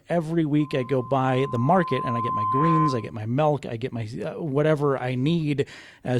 every week I go by the market and I get my greens, I get my milk, I get my uh, whatever I need as